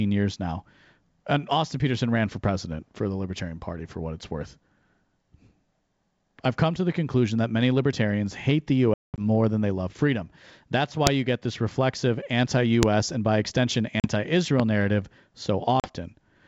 years now, and Austin Peterson ran for president for the Libertarian Party for what it's worth. I've come to the conclusion that many libertarians hate the US more than they love freedom. That's why you get this reflexive anti US and by extension anti Israel narrative so often,